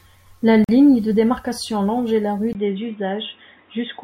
La ligne de démarcation longeait la rue des Usages jusqu'au